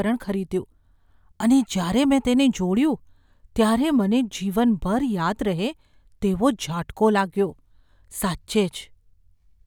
ખરીદ્યું અને જ્યારે મેં તેને જોડ્યું ત્યારે મને જીવનભર યાદ રહે તેવો ઝાટકો લાગ્યો, સાચે જ.